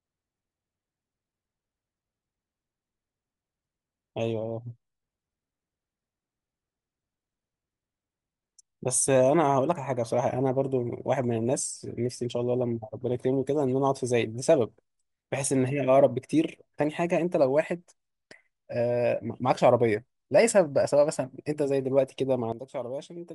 ايوه أيوة. بس انا هقول لك على حاجه بصراحه انا برضو واحد من الناس نفسي ان شاء الله لما ربنا يكرمني كده ان انا اقعد في زايد لسبب بحس ان هي اقرب بكتير تاني حاجه انت لو واحد آه ما- معكش عربيه لاي سبب بقى سواء مثلا انت زي دلوقتي كده ما عندكش عربيه عشان انت